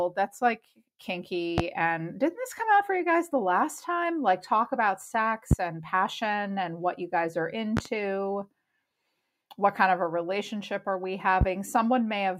that's like kinky. And didn't this come out for you guys the last time? Like, talk about sex and passion and what you guys are into what kind of a relationship are we having? Someone may have